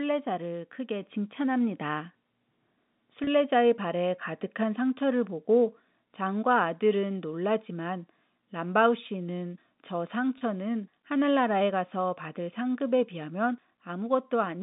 순례자를 크게 칭찬합니다. 순례자의 발에 가득한 상처를 보고 장과 아들은 놀라지만 람바우 씨는 저 상처는 하늘나라에 가서 받을 상급에 비하면 아무것도